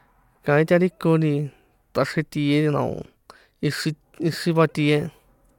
Kaín ta ri ko nti ṭaxrje tie, na o̱ ixri, ixri va tie.